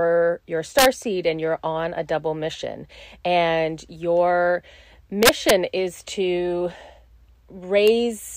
you're you're a star seed and you're on a double mission, and your mission is to raise